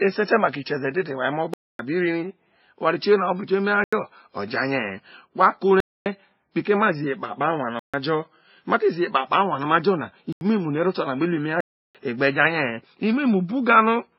ese te mo ki kieze dedere wha emo ogbonana bi ri ri oware tioye an ovo lu me ha jo o na umuemu nọ ero gbe la maha jaye he emuemu bu gano